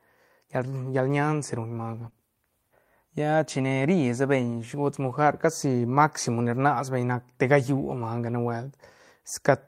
llal- llal ñan si ruñ manga lla chine ri sa beñ gots mojar casi maximo ni rnas beñ nac te gallu manga nubuelt si ca